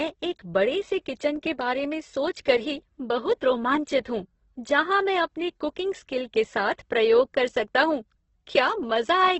एक बड़े से किचन के बारे में सोच कर ही बहुत रोमांचित हूँ जहां मैं अपने कुकिंग स्किल के साथ प्रयोग कर सकता हूँ। क्या मज़ा